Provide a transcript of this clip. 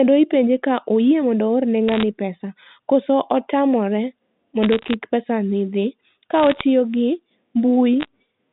Kendo ipenje ka oyie mondo oorne ngáni pesa, koso otamore, mondo kik pesani dhi, ka otiyo gi mbui